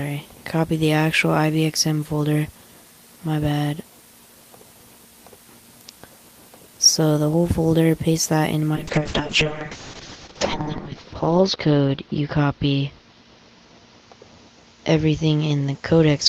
sorry. Copy the actual IBXM folder. My bad. So the whole folder, paste that in minecraft.jar, and then with Paul's code, you copy everything in the codecs